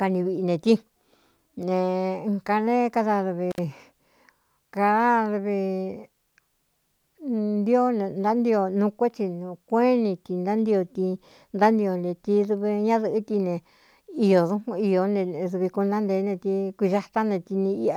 kani viꞌi ne tí ne ka ne kada dvi kāda dvi ntío ntántio nuu kué tsi ukuéꞌén ni ti ntántio ti ntántio ne ti dvi ñádɨ̄ꞌɨ́ tí ne iō ió ne dɨvi kuntá nteé ne ti kuixatá ne tini i